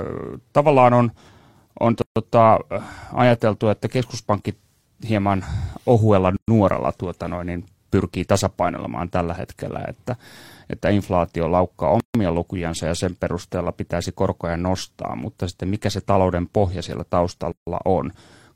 tavallaan on, on tota, ajateltu, että keskuspankki hieman ohuella nuoralla tuota noin, niin pyrkii tasapainelemaan tällä hetkellä, että, että inflaatio laukkaa omia lukujansa ja sen perusteella pitäisi korkoja nostaa, mutta sitten mikä se talouden pohja siellä taustalla on,